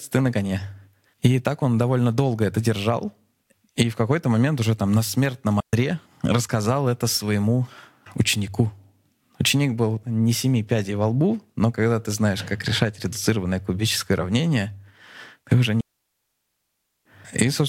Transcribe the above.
ты на коне. И так он довольно долго это держал, и в какой-то момент уже там на смертном одре рассказал это своему ученику. Ученик был не семи пядей во лбу, но когда ты знаешь, как решать редуцированное кубическое уравнение, ты уже не И, собственно,